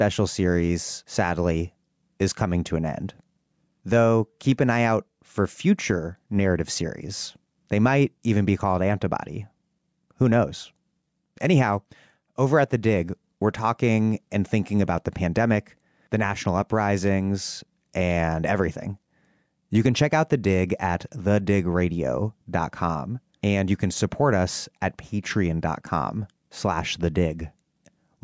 special series, sadly, is coming to an end. Though, keep an eye out for future narrative series. They might even be called Antibody. Who knows? Anyhow, over at The Dig, we're talking and thinking about the pandemic, the national uprisings, and everything. You can check out The Dig at thedigradio.com, and you can support us at patreon.com slash the dig.